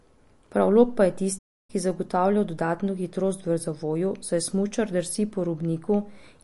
Prav lok pa je tisti, ki zagotavlja dodatno hitrost v zavoju, saj smučar drsi po robniku